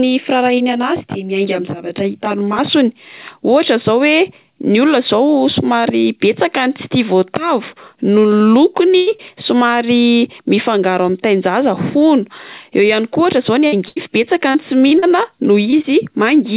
ny firarahiany an'azy de miainga amin'ny zavatra hitan'ny masony. Ohatra zao oe ny olona zao somary betsaka no tsy tia voatavo noho ny lokony somary mifangaro amin'ny tain-jaza hono. Eo ihany koa ohatra zao ny angivy betsaka ny tsy mihinana noho izy mangidy.